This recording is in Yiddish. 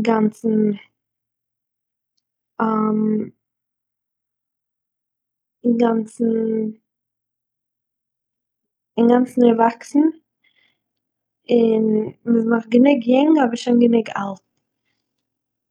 אינגאנצן אינגאנצן- אינגאנצן ערוואקסן, און מ'איז נאך גענוג יונג אבער שוין גענוג אלט,